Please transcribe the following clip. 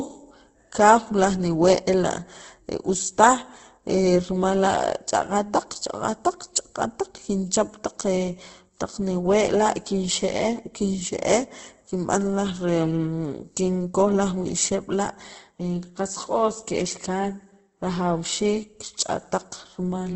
kawuj laj niwee' ela' us taaj rimal la ch'aqataq ch'aqataq ch'aqataq kin chap taq niwee' la kin xeej kin xeej kinb'an laj kinkooj laj wii' xiyeb' la kin qas q'os keel kaan rajawxiik ch'ataq rimal